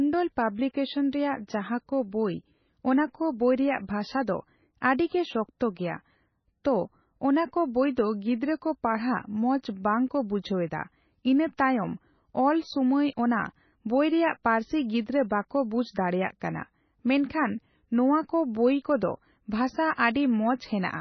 ᱢᱚᱱᱰᱚᱞ publication ᱨᱮᱭᱟᱜ ᱡᱟᱦᱟᱸᱠᱚ ᱵᱚᱭ ᱚᱱᱟᱠᱚ ᱵᱚᱭᱨᱮᱭᱟᱜ ᱵᱷᱟᱥᱟ ᱫᱚ ᱟᱹᱰᱤᱜᱮ ᱥᱚᱠᱛᱚ ᱜᱮᱭᱟ ᱛᱚ ᱚᱱᱟᱠᱚ ᱵᱚᱭ ᱫᱚ ᱜᱤᱫᱽᱨᱟᱹᱠᱩ ᱯᱟᱲᱦᱟᱜ ᱢᱚᱪ ᱵᱟᱝᱠᱚ ᱵᱩᱡᱷᱟᱹᱣᱮᱫᱟ ᱤᱱᱟᱹ ᱛᱟᱭᱚᱢ ᱚᱞ ᱥᱩᱢᱟᱹᱭ ᱚᱱᱟ ᱵᱚᱭᱨᱮᱭᱟᱜ ᱯᱟᱨᱥᱤ ᱜᱤᱫᱽᱨᱟᱹ ᱵᱟᱠᱚ ᱵᱩᱡᱷ ᱫᱟᱲᱮᱭᱟᱜ ᱠᱟᱱᱟ ᱾ᱢᱮᱱᱠᱷᱟᱱ ᱱᱚᱣᱟᱠᱚ ᱵᱚ ᱠᱚᱫᱚ ᱵᱷᱟᱥᱟ ᱟᱰᱤ ᱢᱚᱪ ᱦᱮᱱᱟᱜ